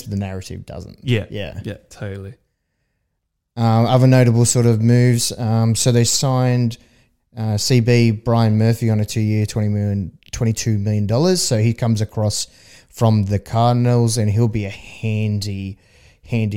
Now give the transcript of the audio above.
but the narrative doesn't. Yeah, yeah, yeah. Totally. Um, other notable sort of moves. Um, so they signed uh, CB Byron Murphy on a two-year, twenty million, twenty-two million dollars. So he comes across from the Cardinals, and he'll be a handy handy